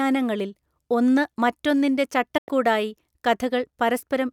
ആഖ്യാനങ്ങളില്‍, ഒന്നു മറ്റൊന്നിന്‍റെ ചട്ടക്കൂടായി കഥകൾ പരസ്പരം